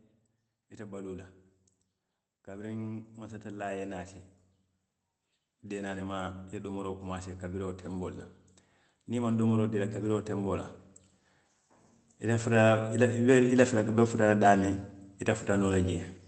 i te baluu la, kabiriŋ mansa tallaa ye i naati, i deenaanimaa i ye domoroo komaasee kabiriŋ wo tenboo le la, niŋ i maŋ domoroo dii i la kabiriŋ wo tenboo la, i lafita i lafita i be futa la daamiŋ, i te futa noo la jee,